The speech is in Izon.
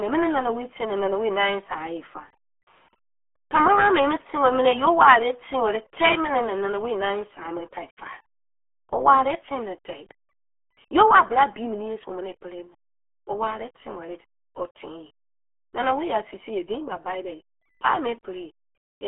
me emene nkana wei tene, nana wei ne answer e time fa. Tamara me me ten were mene yo wa ere ten were te mene nanaowei wo answer time fa, o wa ere tene se yo wo bra be mene ye se mene pre mini o. Wa ere ten, nana wei sei sei dein ba bi de e, paimo pre ye,